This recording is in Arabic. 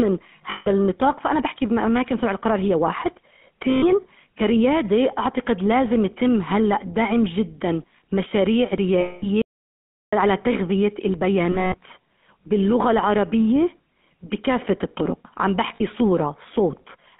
هذا النطاق فانا بحكي باماكن صنع القرار هي واحد اثنين كرياده اعتقد لازم يتم هلا دعم جدا مشاريع رياديه على تغذية البيانات باللغة العربية بكافة الطرق عم بحكي صورة صوت